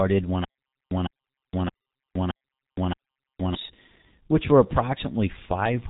started when tees, which were approximately 500